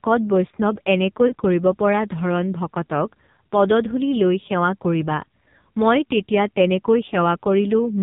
ভকত বৈষ্ণৱ এনেকৈ কৰিব পৰা ধৰণ ভকতক পদধূলি লৈ সেৱা কৰিবা মই তেতিয়া তেনেকৈ সেৱা কৰিলোঁ